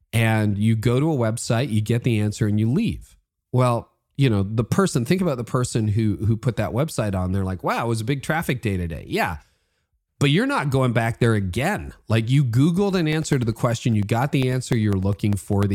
And you go to a website, you get the answer and you leave. Well, you know, the person think about the person who who put that website on. They're like, "Wow, it was a big traffic day today." Yeah but you're not going back there again. Like you Googled an answer to the question, you got the answer you're looking for, the